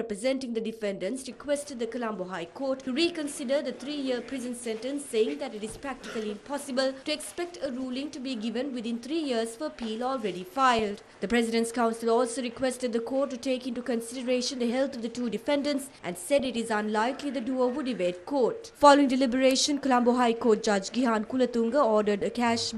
representing the defendants requested the Colombo High Court to reconsider the three-year prison sentence saying that it is practically impossible to expect a ruling to be given within three years for appeal already filed. The President's Counsel also requested the court to take into into consideration the health of the two defendants and said it is unlikely the duo would evade court. Following deliberation, Colombo High Court Judge Gihan Kulatunga ordered a cash